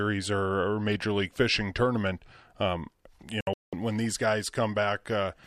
Series or, or, Major League Fishing tournament, um, you know, when, when these guys come back, uh,